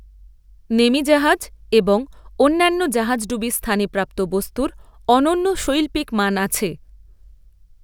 নেমি জাহাজ এবং অন্যান্য জাহাজডুবি স্থানে প্রাপ্ত বস্তুর অনন্য শৈল্পিক মান আছে।